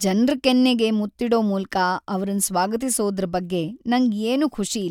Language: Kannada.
ಜನ್ರ ಕೆನ್ನೆಗೆ ಮುತ್ತಿಡೊ ಮೂಲ್ಕ ಅವ್ರನ್ ಸ್ವಾಗತಿಸೋದ್ರ ಬಗ್ಗೆ ನಂಗ್ ಏನು ಖುಷಿ